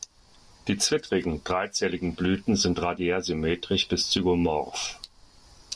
Die zwittrigen, dreizähligen Blüten sind radiärsymmetrisch bis zygomorph.